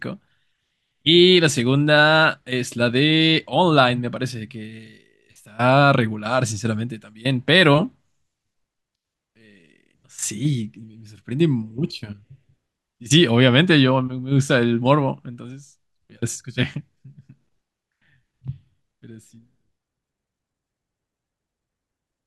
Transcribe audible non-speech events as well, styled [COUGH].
Y la segunda es la de online, me parece que está regular, sinceramente, también, pero eh, sí, me me sorprende mucho. Y sí, obviamente yo me me gusta el morbo, entonces ya las escuché, [LAUGHS] pero sí.